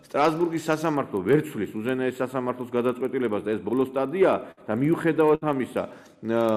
სტრასბურგის სასამართლო ვერცვლის უზენაეს სასამართლოს გადაწყვეტილებას და ეს ბოლოს სტადია და მიუხედავად ამისა,